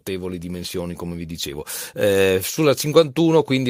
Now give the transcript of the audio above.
notevoli dimensioni, come vi dicevo. Eh, sulla 51, quindi